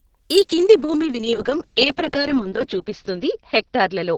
ఈ కింది భూమి వినియోగం ఏ ప్రకారం ఉందో చూపిస్తుంది హెక్టార్లలో.